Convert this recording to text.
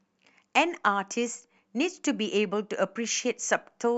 an artist needs to be able to appreciate subtle